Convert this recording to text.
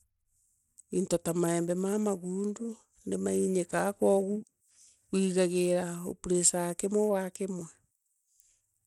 into ta maembo maa magundu. nimainyu kaan